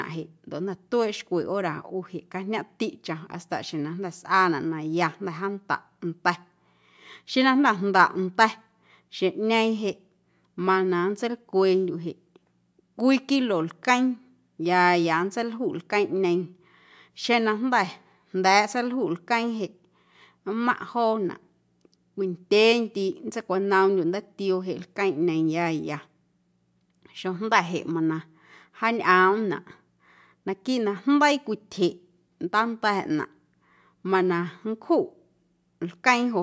jeꞌ ndoꞌ jnda̱ tueeꞌ xcwe hora ꞌu jeꞌ cajñomꞌtiꞌ chom hasta xjeⁿ na jnda̱ sꞌaanaꞌ na ya na jaandaꞌ nda̱, xeⁿ na jnda̱ jndaꞌ nda̱ xeⁿꞌñeeⁿ jeꞌ mana nntseilcweendyuꞌ jeꞌ cwii kilo lqueeⁿ ya ya nntseiljuꞌ lqueeꞌñeeⁿ xeⁿ na jnda̱ jnda̱a̱ꞌ seiljuꞌ lqueeⁿ jeꞌ nmaⁿꞌ joonaꞌ cwii ndyee ndiiꞌ nntseicwanoomndyuꞌ ndaatioo jeꞌ lqueeⁿꞌñeeⁿ ya ya xeⁿjnda̱ jeꞌ mana jaañꞌoomꞌnaꞌ naquiiꞌ na jndeii cwityjeꞌ ndaanda̱ꞌnaⁿꞌ mana nncjuꞌ lqueeⁿ joꞌ